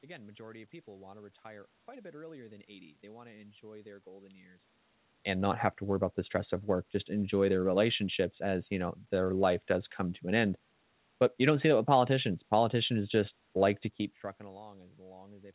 again, majority of people want to retire quite a bit earlier than 80. They want to enjoy their golden years and not have to worry about the stress of work, just enjoy their relationships as, you know, their life does come to an end. But you don't see that with politicians. Politicians just like to keep trucking along as long as they